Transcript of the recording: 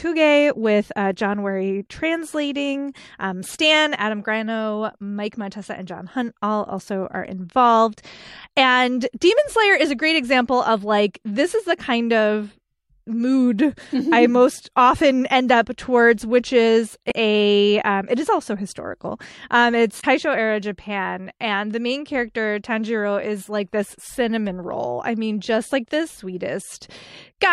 Gotouge with uh, John Werry translating. Um, Stan, Adam Grano, Mike Montesa, and John Hunt all also are involved. And Demon Slayer is a great example of like, this is the kind of mood mm-hmm. I most often end up towards, which is a um, it is also historical. Um, it's Taisho era Japan, and the main character Tanjiro is like this cinnamon roll. I mean, just like the sweetest